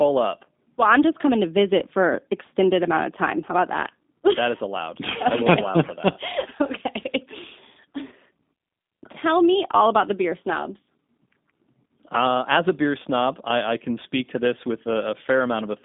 full up. Well, I'm just coming to visit for extended amount of time. How about that? That is allowed. okay. I will allow for that. okay tell me all about the beer snobs. Uh, as a beer snob, I, I, can speak to this with a, a, fair amount of